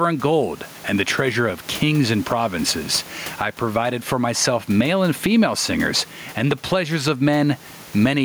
and gold and the treasure of kings and provinces. I provided for myself male and female singers and the pleasures of men." Many